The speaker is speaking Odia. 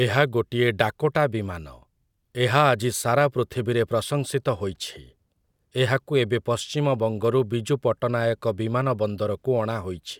ଏହା ଗୋଟିଏ 'ଡାକୋଟା' ବିମାନ । ଏହା ଆଜି ସାରା ପୃଥିବୀରେ ପ୍ରସଂଶିତ ହୋଇଛି । ଏହାକୁ ଏବେ ପଶ୍ଚିମ ବଙ୍ଗରୁ ବିଜୁ ପଟ୍ଟନାୟକ ବିମାନ ବନ୍ଦରକୁ ଅଣାହୋଇଛି